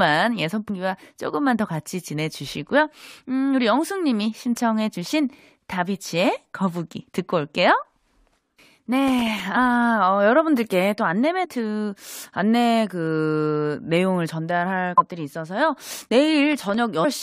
조금만 예 선풍기와 조금만 더 같이 지내주시고요. 음 우리 영숙님이 신청해주신 다비치의 거북이 듣고 올게요. 네, 아, 어, 여러분들께 또 안내 멘트, 안내 그 내용을 전달할 것들이 있어서요. 내일 저녁